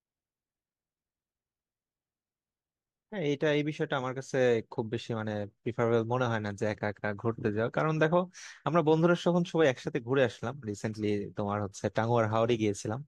হ্যাঁ এটা এই বিষয়টা আমার কাছে খুব বেশি মানে প্রিফারেবল মনে হয় না যে একা একা ঘুরতে যাওয়া কারণ দেখো আমরা বন্ধুরা যখন সবাই একসাথে ঘুরে আসলাম রিসেন্টলি তোমার হচ্ছে টাঙ্গুয়ার হাওরে গিয়েছিলাম